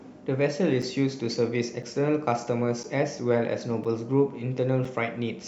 the vessel is use to service external customers as well as Nobles Group internal freight needs